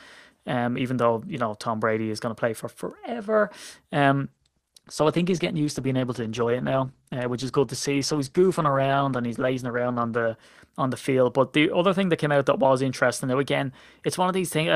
Um, even though, you know, Tom Brady is going to play for forever. Um, so I think he's getting used to being able to enjoy it now, uh, which is good to see. So he's goofing around and he's lazing around on the on the field. But the other thing that came out that was interesting, though, again, it's one of these things.